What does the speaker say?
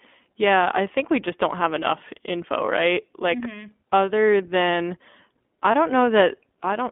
Yeah, I think we just don't have enough info, right? Like. Mm-hmm other than I don't know that I don't